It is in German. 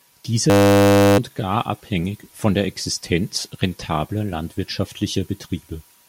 Dieser und gar abhängig von der Existenz rentabler landwirtschaftlicher Betriebe.